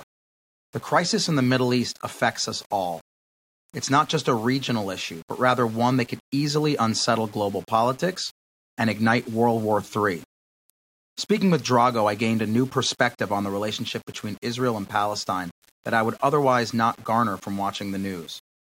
The crisis in the Middle East affects us all. It's not just a regional issue, but rather one that could easily unsettle global politics and ignite World War III. Speaking with Drago, I gained a new perspective on the relationship between Israel and Palestine that I would otherwise not garner from watching the news.